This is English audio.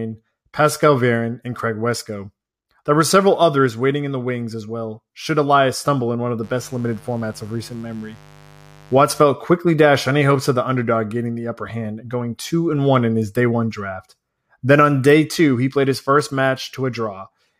Hayne Pascal Varin, and Craig Wescoe. There were several others waiting in the wings as well, should Elias stumble in one of the best limited formats of recent memory. Watsfeldt quickly dashed any hopes of the underdog getting the upper hand, going 2 and 1 in his day 1 draft. Then on day 2, he played his first match to a draw,